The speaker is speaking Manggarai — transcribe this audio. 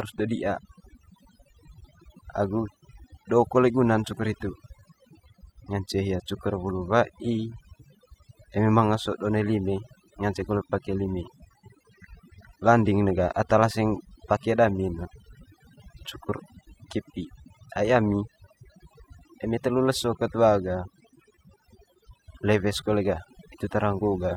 dedi'a agu do kole guna'n cukur hitu ngance hia cukur wulu wa'i eme manga sot one lime ngance kole pake lime. Landing ne ga ata laseng pake dami ne cukur kipi, ai ami eme telu leso ket wa ga lewe's kole ga, itu tara nggo'o ga